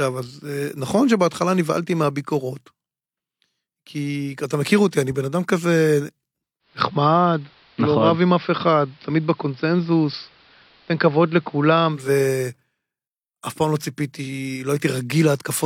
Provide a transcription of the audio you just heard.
עכשיו, אז אה, נכון שבהתחלה נבהלתי מהביקורות, כי אתה מכיר אותי, אני בן אדם כזה נחמד, לא נכון. לא רב עם אף אחד, תמיד בקונצנזוס, נותן כבוד לכולם, ואף פעם לא ציפיתי, לא הייתי רגיל להתקפות